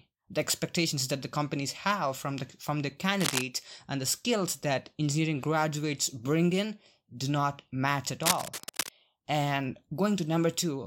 the expectations that the companies have from the from the candidates and the skills that engineering graduates bring in do not match at all. And going to number two,